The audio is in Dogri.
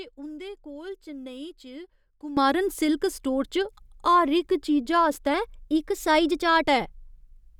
जे उं'दे कोल चेन्नई च कुमारन सिल्क स्टोर च हर इक चीजा आस्तै इक साइज चार्ट ऐ।